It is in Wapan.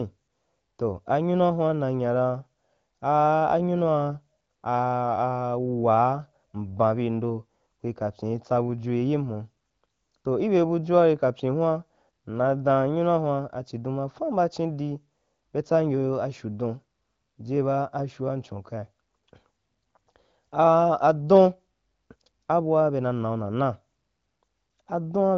toh anyunua huan mna nya ra a nyunua a awuwa mban bìì ndo kui ka pyin i tsa buju yim hun toh ibo bujua bei kapyin huan mna dan nyua huan a chidun ma fam ba chin di be tsanyua fyudeh jei ba afyua m chun kaīa. Dun abua be na nau na na aduan,